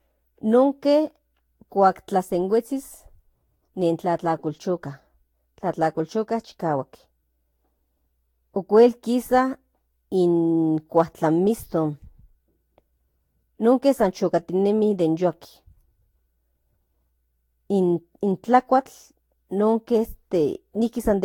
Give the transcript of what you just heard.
nonke kuak tlazhenhuezhis nen tlatlalkochoka chikahuak okuel kisa in cuajtlan miston n onke san chochokatenemi den yoak in tlakua nonke san